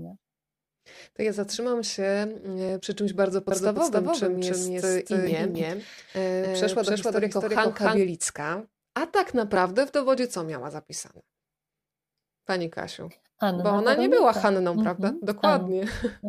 To tak, ja zatrzymam się e, przy czymś bardzo podstawowym, czym jest e, imię. E, przeszła do historii kochanka Bielicka, a tak naprawdę w dowodzie co miała zapisane? Pani Kasiu. Anna bo ona nie była Hanną, prawda? Mhm. Dokładnie.